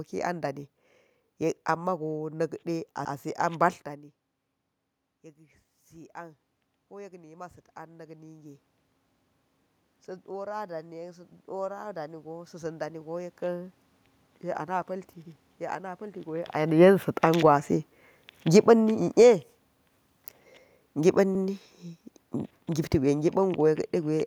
boki an ɗani, yek amago nakɗe azi a batlir dani yekzi an ba̱tla̱r dani, zi an ko yek nima za̱t an nakninge, sa dora̱ ɗani, sa dora adanigo sa dan aɗnika̱n yek ana̱ pa̱lti yek ana paltigo yek a yen zat an gwasi giba̱nni iye, gibanni, gipti gwai giban gwai gibango yekɗe